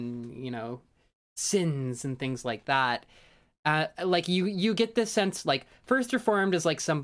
own you know sins and things like that. Uh, like you you get this sense like first reformed is like somebody